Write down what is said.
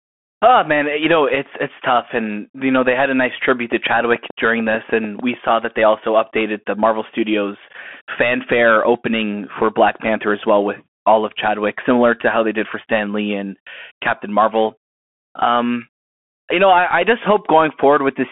Oh man, you know it's it's tough, and you know they had a nice tribute to Chadwick during this, and we saw that they also updated the Marvel Studios fanfare opening for Black Panther as well with all of Chadwick, similar to how they did for Stan Lee and Captain Marvel. Um, you know, I, I just hope going forward with this